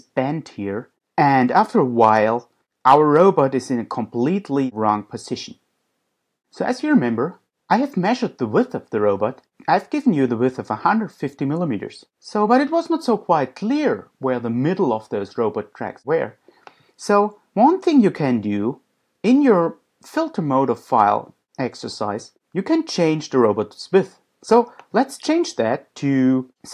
bent here, and after a while, our robot is in a completely wrong position. So as you remember, I have measured the width of the robot. I've given you the width of 150 millimeters. So, but it was not so quite clear where the middle of those robot tracks were. So one thing you can do in your filter mode of file exercise, you can change the robot's width. So let's change that to say